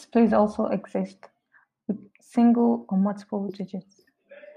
displays also exist, with single or multiple digits.